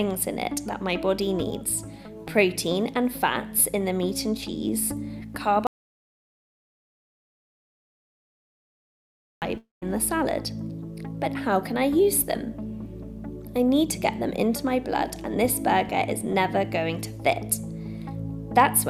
things in it that my body needs protein and fats in the meat and cheese, carbohydrates fiber in the salad. But how can I use them? I need to get them into my blood, and this burger is never going to fit. That's